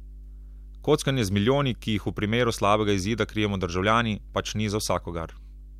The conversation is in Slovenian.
Kockanje z milijoni, ki jih v primeru slabega izida krijemo državljani, pač ni za vsakogar.